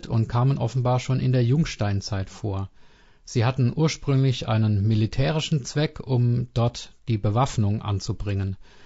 und kamen offenbar schon in der Jungsteinzeit vor. Sie hatten ursprünglich einen militärischen Zweck, um dort die Bewaffnung anzubringen.